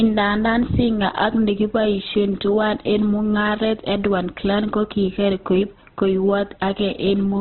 Idadan Singer ak nekiboishe tuwan eng mungaret, Edward Clen, kokiran koib kokwautyeat ake eng